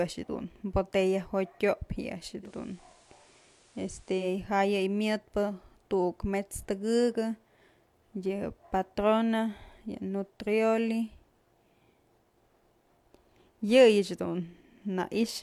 a'ax jedun botella jotyë tyopyë yë a'ax jedun este jayëy myëtpë tu'uk mët's tëkëkë, yë patrona, yënutrioli, yëyëch dun na i'ixë.